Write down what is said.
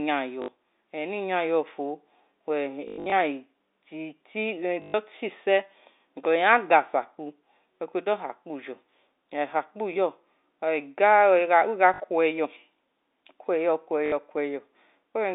yo, uwe gha he eni yan yo fo oghe mhen egioti se, cos ohe khian gu se-akpu uwe kue do he eni yan yo uwe gha ha-akpu yo ogha ga ugha kueyo, kueyo omhen egiu we